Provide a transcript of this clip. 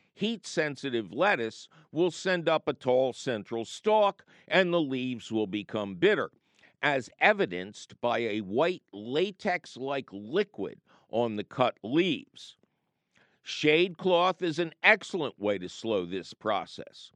heat sensitive lettuce will send up a tall central stalk and the leaves will become bitter, as evidenced by a white latex like liquid on the cut leaves. Shade cloth is an excellent way to slow this process.